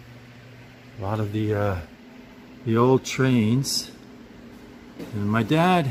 lot of the uh, the old trains and my dad